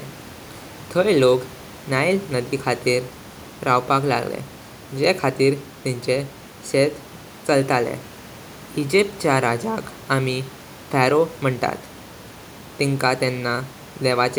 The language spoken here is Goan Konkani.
थई लोग नाइल नदी खातीर रावपाक लागलें, जे खातीर तिनचें शीट चलतलें। इजिप्त चे राजाक आमी फरो मनतात, तिंका तेंना देवाचे